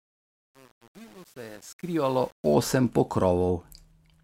V vozilu se je skrivalo osem pokrovov.